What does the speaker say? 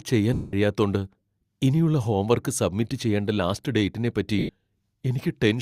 ചെയ്യാൻ കഴിയാത്തോണ്ട് ഇനിയുള്ള ഹോംവർക്ക് സബ്മിറ്റ് ചെയ്യേണ്ട ലാസ്റ്റ് ഡേറ്റിനെ പറ്റി എനിക്ക്